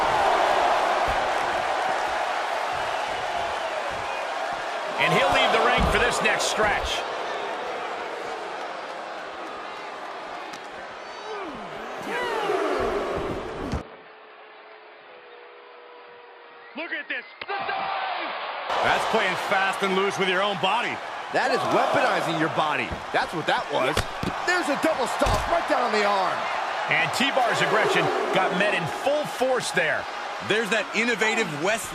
And he'll leave the ring for this next stretch. Look at this. That's playing fast and loose with your own body. That is weaponizing your body. That's what that was. There's a double stop right down on the arm. And T-Bar's aggression got met in full force there. There's that innovative Wes